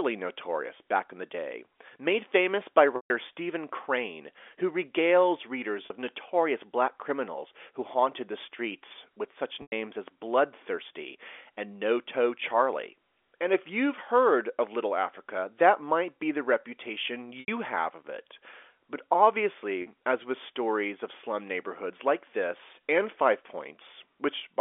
notorious back in the day, made famous by writer Stephen Crane, who regales readers of notorious black criminals who haunted the streets with such names as Bloodthirsty and No Toe Charlie. And if you've heard of Little Africa, that might be the reputation you have of it. But obviously, as with stories of slum neighborhoods like this and Five Points, which, by